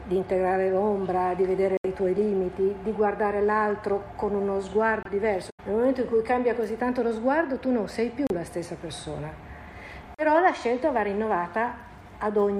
di integrare l'ombra, di vedere i tuoi limiti, di guardare l'altro con uno sguardo diverso. Nel momento in cui cambia così tanto lo sguardo, tu non sei più la stessa persona. Però la scelta va rinnovata ad ogni,